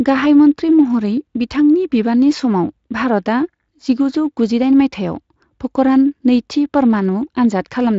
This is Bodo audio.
गाहाय मन्थ्रि महरै बिथांनि बिबाननि समाव, भारतआ जिगुजौ गुजिदाइन माइथायाव प'खरान नैथि परमाणु आनजाद खालामदोंमोन।